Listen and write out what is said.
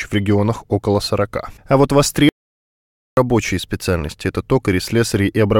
в регионах около 40. А вот востребованы рабочие специальности. Это токари, слесари и